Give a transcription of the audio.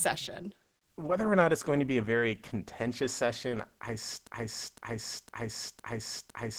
session? Whether or not it's going to be a very contentious session, I still